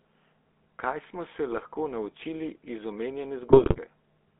Kaj smo se lahko naučili iz omenjene zgodbe?